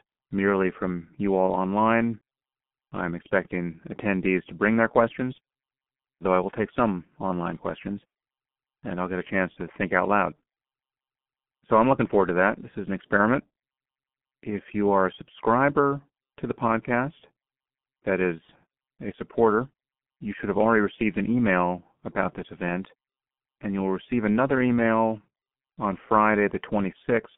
merely from you all online, I'm expecting attendees to bring their questions, though I will take some online questions, and I'll get a chance to think out loud. So I'm looking forward to that. This is an experiment. If you are a subscriber to the podcast, that is, a supporter, you should have already received an email about this event, and you'll receive another email on Friday the 26th